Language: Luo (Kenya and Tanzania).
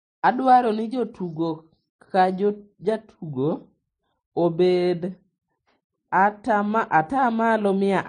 Adwaro ni jatugo ka jatugo obed ata malo mia